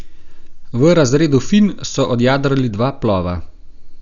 V razredu finn so odjadrali dva plova.